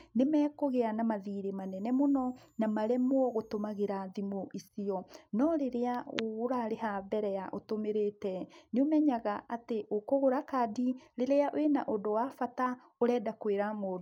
nĩmekũgĩa na mathirĩ manene mũno, na maremwo gũtũmagĩra thimũ icio, no rĩrĩa ũrarĩha mbere ya ũtũmĩrũte, nĩũmenyaga atĩ ũkũgũra kandi rĩrĩa wĩna ũndũ wa bata ũrenda kwĩra mũndũ,